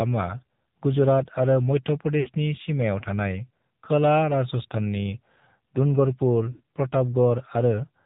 हालामा गुजरात आरो मध्य प्रदेशनि सीमायाव थानाय खोला राजस्थाननि डूंगरपुर, प्रतापगढ़ आरो